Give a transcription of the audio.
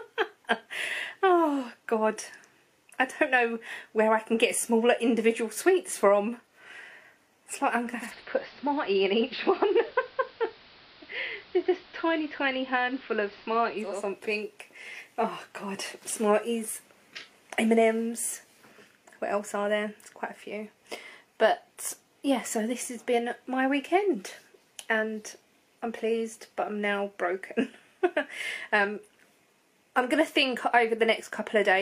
oh god, I don't know where I can get smaller individual sweets from. It's like I'm going to have to put a Smartie in each one. Just this tiny, tiny handful of Smarties or something. Oh god, Smarties, M&M's, what else are there? It's quite a few. But yeah, so this has been my weekend and I'm pleased but I'm now broken. um, I'm going to think over the next couple of days